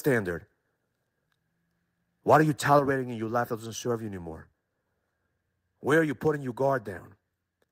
standard? What are you tolerating in your life that doesn't serve you anymore? Where are you putting your guard down?